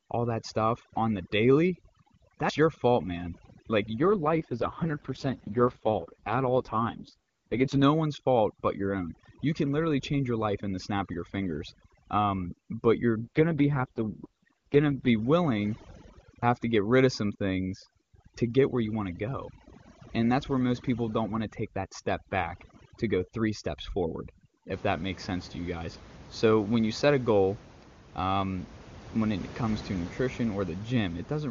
all that stuff on the daily, that's your fault, man. Like, your life is 100% your fault at all times. Like, it's no one's fault but your own. You can literally change your life in the snap of your fingers. Um, but you're gonna be have to gonna be willing to have to get rid of some things to get where you want to go and that's where most people don't want to take that step back to go three steps forward, if that makes sense to you guys. So when you set a goal, um, when it comes to nutrition or the gym, it doesn't